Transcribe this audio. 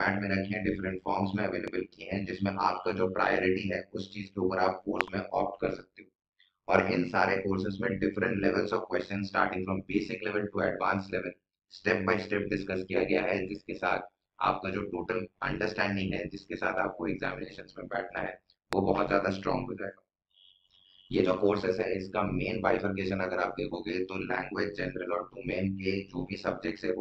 में रखे हैं डिफरेंट फॉर्म्स में अवेलेबल किए हैं जिसमें आपका जो प्रायोरिटी है उस चीज के ऊपर आप कोर्स में ऑप्ट कर सकते हो और इन सारे कोर्सेज में different levels of question starting from basic level to advance level step by step discuss किया गया है जिसके साथ आपका जो टोटल अंडरस्टैंडिंग है जिसके साथ आपको एग्जामिनेशन में बैठना है वो बहुत ज्यादा स्ट्रांग हो जाएगा ये जो कोर्सेस है इसका मेन बाइफर्केशन अगर आप देखोगे तो लैंग्वेज जनरल और डोमेन के जो भी सब्जेक्ट्स है